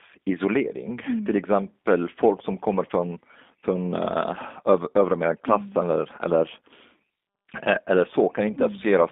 klassisolering. Mm. Till exempel folk som kommer från, från uh, övre medelklassen mm. eller, eller, eh, eller så kan inte mm. associeras